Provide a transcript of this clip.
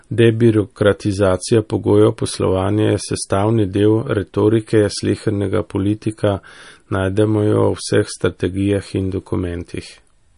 Debirokratizacija pogojev poslovanja je sestavni del retorike slehernega politika, najdemo jo v vseh strategijah in dokumentih.